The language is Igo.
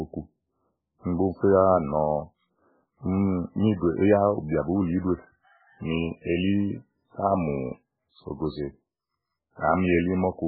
ku. úni búni fá nɔ̀ɔ íɖòe yá bìà bù wèé wulì íɖoè ni elí áa mù ògòzè àámi elí mɔ̀ku